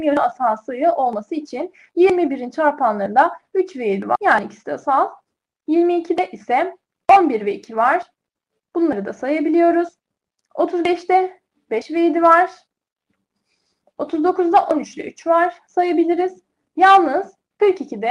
Yarı asal sayı olması için 21'in çarpanlarında 3 ve 7 Yani ikisi de asal. 22'de ise 11 ve 2 var. Bunları da sayabiliyoruz. 35'te 5 ve 7 var. 39'da 13 ile 3 var sayabiliriz. Yalnız 42'de